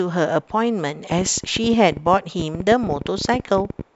to her appointment as she had bought him the motorcycle